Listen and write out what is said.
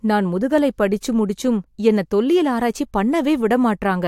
நான் முதுகலை படிச்சு முடிச்சும் என்ன தொல்லியல் ஆராய்ச்சி பண்ணவே விட மாட்றாங்க.